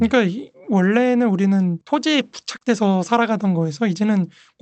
네. 그러니까 이, 원래는 우리는 토지에 부착돼서 살아가던 거에서 이제는